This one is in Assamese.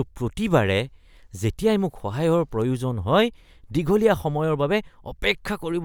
প্ৰতিবাৰে যেতিয়াই মোক সহায়ৰ প্ৰয়োজন হয় দীঘলীয়া সময়ৰ বাবে অপেক্ষা